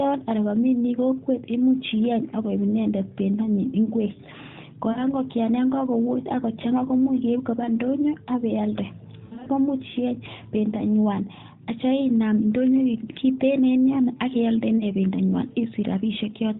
toon anan kamin kokwet imuch ieny ak koek inendek bendonyi ingwek kora kongaini ko yan kokoet ak kochanga komuch keib koba ndonyo abialde. Kora komuch ieny bendonywa atya inam ndonyo kitikin eng yoo ak ialde ine bendokwany isich rabiishek choton